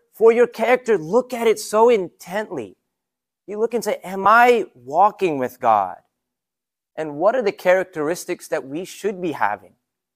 for your character, look at it so intently. You look and say, Am I walking with God? And what are the characteristics that we should be having?